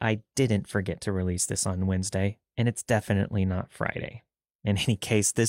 I didn't forget to release this on Wednesday, and it's definitely not Friday. In any case, this